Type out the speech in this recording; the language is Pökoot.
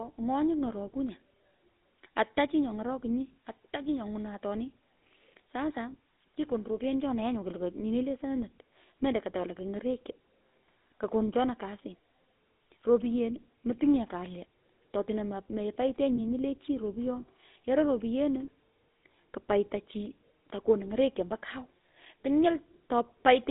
ny’onyi ng’oroku nyaa, ata chi nyo ny’orokiny, ata chi nyo nywunoi aten. Sasa kikonu ropyenichona ye kulukwu nyini le sosonot mendo katalukwu ny’orekyo, kokonu chona kasin ropiyen, moting nye kalya, to otino mepeitenyi nye nyu le ogi ropuyon yoroi ropyenu kupaita chi to konu ng’erekyo ombo kau kinyil ato paitinyi